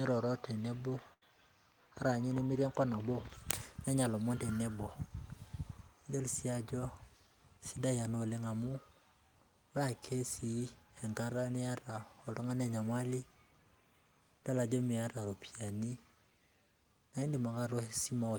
miroro ata ninye tenemetii enkop nabo nenya ilomon tenebo nidol sii ajo sidai ena oleng amu, ore ake sii enkata niata oltungani enyamali nidol ajo Miata iropiyani naidim ake atoosho esimu